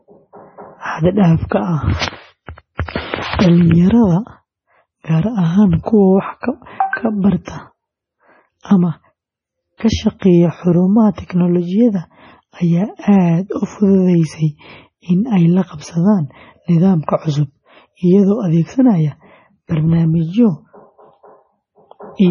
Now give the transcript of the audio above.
xad-dhaafka ah; dhalinyarada, gaar ahaan kuwa wax ka barta ama ka shaqeeya xarumaha tignoolajiyadda, ayaa aad u fududeysay in ay la qabsadaan nidaamkan cusub, iyagoo adeegsanaya barnaamijyo,